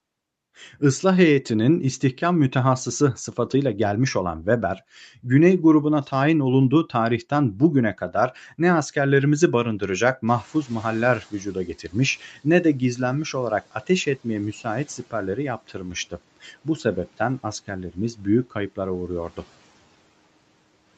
Islah heyetinin istihkam mütehassısı sıfatıyla gelmiş olan Weber, Güney grubuna tayin olunduğu tarihten bugüne kadar ne askerlerimizi barındıracak mahfuz mahaller vücuda getirmiş ne de gizlenmiş olarak ateş etmeye müsait siperleri yaptırmıştı. Bu sebepten askerlerimiz büyük kayıplara uğruyordu.